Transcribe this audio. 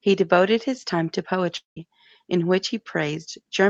he devoted his time to poetry, in which he praised